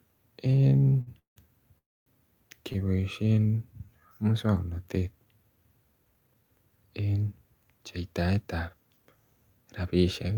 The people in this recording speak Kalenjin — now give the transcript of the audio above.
en keboisien moswoknatet en pcheitaetab rabisiek